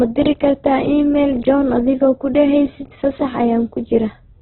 ma diri kartaa iimayl john adigoo ku dehaysid fasax ayaan ku jiraa